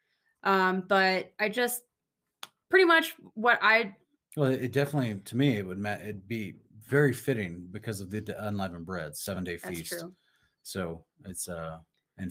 um, but I just pretty much what I. Well, it definitely to me it would it'd be very fitting because of the unleavened bread seven day feast. So it's uh and